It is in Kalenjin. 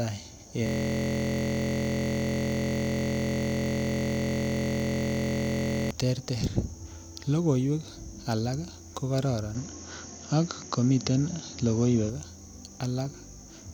en terter logo alak ii ko kororon ak komiten logoiwek alak